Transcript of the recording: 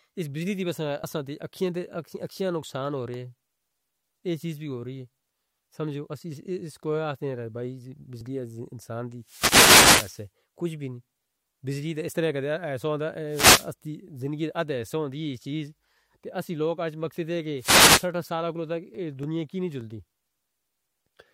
ایس بجلی دی بساں گا اساں تے اکھیاں نقصان ہو رہیا ہے۔ ایہ چیز وی ہو رہی ہے۔ سمجھو ایس کو، ایہ زندگی دے انسان دی زندگی دا ہے۔ کجھ وی نہیں، بجلی دا اس طرح کہ دیہاں زندگی دی چیز ہے کہ اسی لوک آج مقصد ہے کہ سارا کتھوں دنیا دی نہیں جاندی۔